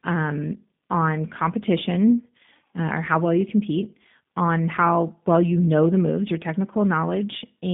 um, on competition uh, or how well you compete, on how well you know the moves, your technical knowledge,